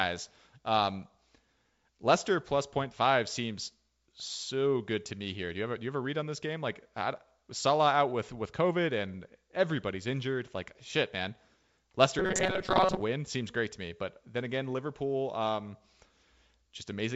guys. Yeah. Um, Leicester plus 0.5 seems so good to me here. Do you ever do you ever read on this game? Like I, Salah out with with COVID and everybody's injured. Like shit, man. Leicester and their draws a win seems great to me. But then again, Liverpool um, just amazing